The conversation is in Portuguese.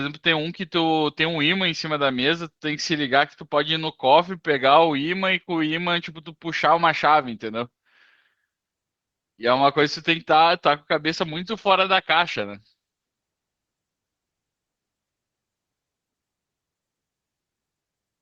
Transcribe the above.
exemplo, tem um que tu tem um ímã em cima da mesa, tu tem que se ligar que tu pode ir no cofre, pegar o ímã e com o ímã, tipo, tu puxar uma chave, entendeu? E é uma coisa que tu tem que estar tá, tá com a cabeça muito fora da caixa, né?